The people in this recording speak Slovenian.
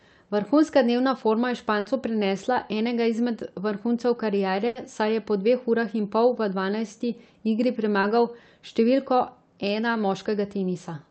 Vrhunska dnevna forma je Špancu prinesla enega izmed vrhuncev kariere, saj je po dveh urah in pol v dvanajsti igri premagal številko ena moškega tenisa.